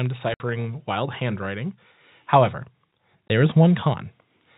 deciphering wild handwriting. However, there is one con.